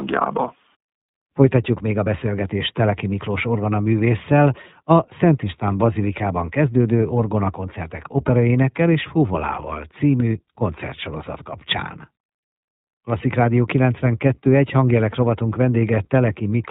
hangjába. Folytatjuk még a beszélgetést Teleki Miklós Orgona művésszel, a Szent István Bazilikában kezdődő Orgona koncertek operaénekkel és fuvolával című koncertsorozat kapcsán. Klasszik Rádió 92 egy hangjelek rovatunk vendége Teleki Miklós